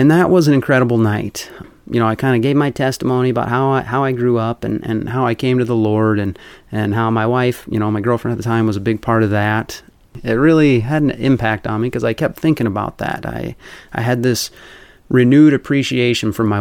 and that was an incredible night you know, I kind of gave my testimony about how I, how I grew up and, and how I came to the Lord and, and how my wife, you know, my girlfriend at the time was a big part of that. It really had an impact on me because I kept thinking about that. I, I had this renewed appreciation for my